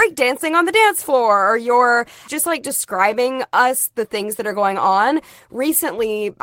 breakdancing on the dance floor or you're just like describing us the things that are going on. Recently,